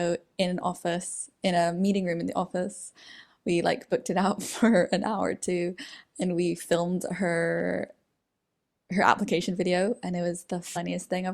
in an office, in a meeting room in the office, we like booked it out for an hour or two, and we filmed her her application video and it was the funniest thing of